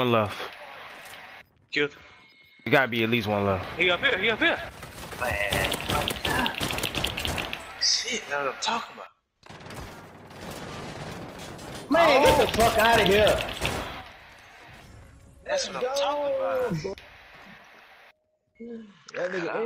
left. Killed. There gotta be at least one left. He up here, he up here. Man, Shit, that's what I'm talking about. Man, oh. get the fuck out of here. That's what I'm talking about. that nigga ah, Anthony